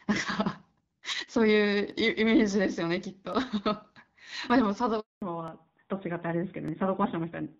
そういうイイメージですよね、きっと。まあでも佐渡島は、と違ってあれですけどね、佐渡島の人は